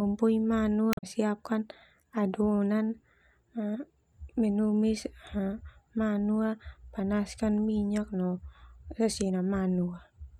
bumbui manu, siapkan adonan, menunis manu, panaskan mina no sesena manu ah.